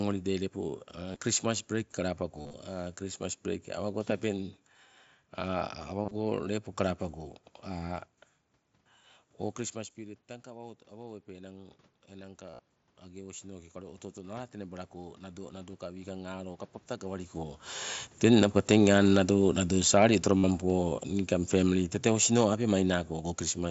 holidei lepo krismas breik kalapango, krismas breik awango tabeng awango lepo kalapo, o krismas periet tangka awa owepe enang, enangka ange osinoke oto oto aka nala tenebalako nado, nado ka wikang alo kapkapta gawaliko, teng napo teng ang sali otolomampo niikang family tete osino ape mainako ogo krismas